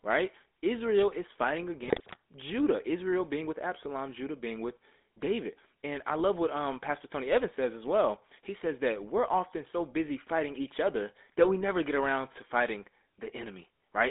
right? Israel is fighting against Judah. Israel being with Absalom, Judah being with David. And I love what um, Pastor Tony Evans says as well. He says that we're often so busy fighting each other that we never get around to fighting the enemy, right?